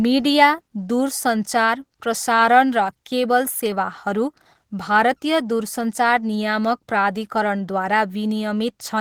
media, दूरसञ्चार, प्रसारण र केबल सेवाहरू भारतीय दूरसञ्चार नियामक प्राधिकरणद्वारा विनियमित